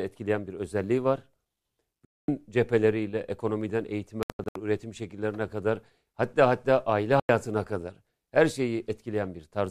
etkileyen bir özelliği var. Bütün cepheleriyle ekonomiden eğitime kadar, üretim şekillerine kadar, hatta hatta aile hayatına kadar her şeyi etkileyen bir tarzı